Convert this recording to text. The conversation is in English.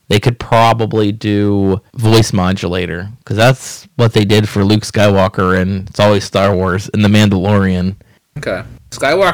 they could probably do voice modulator because that's what they did for Luke Skywalker, and it's always Star Wars and The Mandalorian. Okay, Skywalker